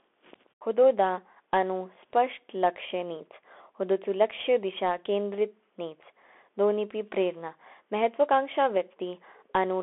हदौ दा आनु स्पष्ट लक्ष्य निच, हदौचु लक्ष्य दिशा केंद्रित निच। दो निपी प्रेरणा, महत्तवकांक्षा व्यक्ति आनु